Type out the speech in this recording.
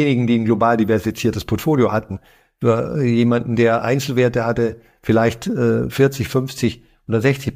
diejenigen, die ein global diversifiziertes Portfolio hatten, für äh, jemanden, der Einzelwerte hatte, vielleicht äh, 40, 50 oder 60